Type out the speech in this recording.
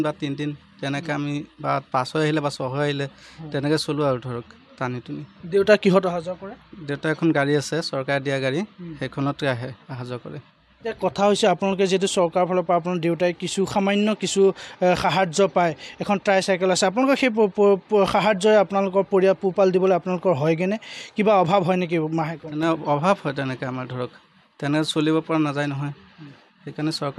বা তিনিদিন তেনেকৈ আমি বা পাঁচ হৈ আহিলে বা চহৈ আহিলে তেনেকৈ চলোঁ আৰু ধৰক টানি টুনি দেউতাই কিহত অহা যোৱা কৰে দেউতা এখন গাড়ী আছে চৰকাৰে দিয়া গাড়ী সেইখনতে আহে অহা যোৱা কৰে এতিয়া কথা হৈছে আপোনালোকে যিহেতু চৰকাৰৰ ফালৰ পৰা আপোনাৰ দেউতাই কিছু সামান্য কিছু সাহাৰ্য পায় এখন ট্ৰাই চাইকেল আছে আপোনালোকৰ সেই সাহাৰ্যই আপোনালোকৰ পৰিয়াল পোহপাল দিবলৈ আপোনালোকৰ হয়গৈনে কিবা অভাৱ হয় নেকি মাহেকৰ মানে অভাৱ হয় তেনেকৈ আমাৰ ধৰক তেনে চলিব পৰা নাযায় নহয় সেইকাৰণে চৰকাৰক